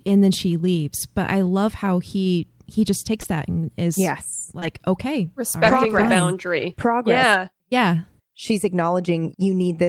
and then she leaves. But I love how he, he just takes that and is yes. like, okay. Respecting right, her boundary. Progress. Yeah. Yeah. She's acknowledging you need